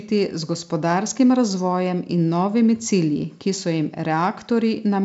z gospodarskim razvojem in novimi cilji, ki so jim reaktorji